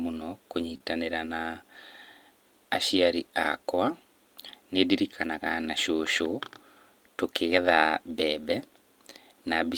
mũno kũnyitanĩra na aciari akwa nĩndirikanaga, na cũcũ tũkĩgetha mbembe. Na